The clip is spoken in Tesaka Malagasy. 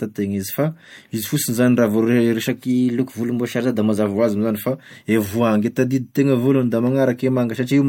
fantantena izy fa izy fosiny zany raha vao re- resaky loko volomboasary da mazava ho azy moa zany fa e voangy e tadidintena voalohany da magnaraky e manga satria io